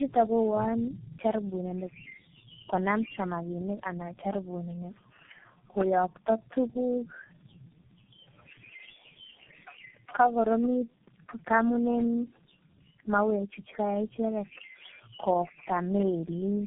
bichuton kouon joriboneni konam samakinik anan joribuneni koyokto tukuk, kakoromit amun en mauek chu chekayai icheket kowokta melit